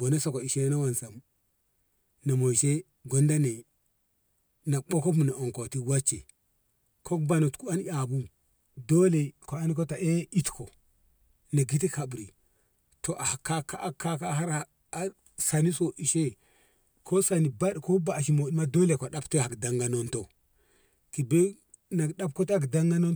bone se ke wan sen na moi se gwanda nei ɓoku na onon tu wance banat ku an eh bu dole kona an eh itko ni tiki hamri toa ka`a ka`a soni so ishe ko soni bad ko bashi moɗi ma dole ka ɗab te a danga non to eh ɗab te yye danga non